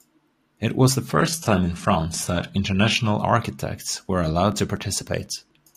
It was the first time in France that international architects were allowed to participate.